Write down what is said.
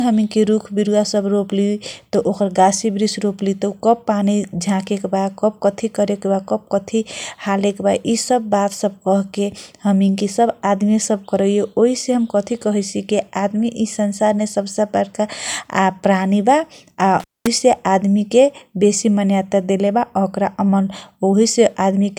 हमिनके रुख विरुवा सब रोपयीसी । ओकर गासी वृक्षमे कब पानी झाकेके बा यि सब भात्त कहेके हमीन सब आदमी सब करैये ओही हम कथी कहैसीकि आदमी ही यि संसारमे सबसे बर्का प्राणी बा